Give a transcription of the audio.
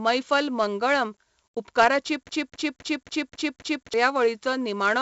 मैफल मंगळम, उपकाराची कार्यावळीचो निमाणो